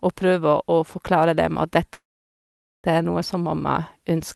Og prøve å forklare dem at dette er noe som mamma ønsker